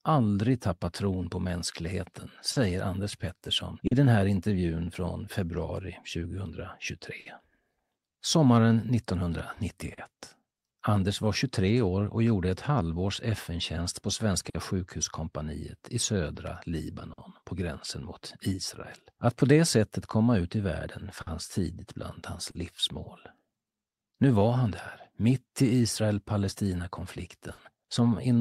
aldrig tappa tron på mänskligheten, säger Anders Pettersson i den här intervjun från februari 2023. Sommaren 1991. Anders var 23 år och gjorde ett halvårs FN-tjänst på Svenska sjukhuskompaniet i södra Libanon på gränsen mot Israel. Att på det sättet komma ut i världen fanns tidigt bland hans livsmål. Nu var han där, mitt i Israel-Palestina-konflikten som